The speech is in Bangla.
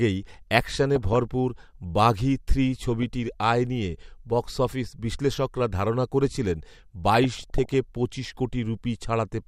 আগেই অ্যাকশনে ভরপুর ‘বাঘি থ্রি’ ছবিটির আয় নিয়ে বক্স অফিস বিশ্লেষকরা ধারণা করেছিলেন বাইশ থেকে পঁচিশ কোটি রুপি ছাড়াতে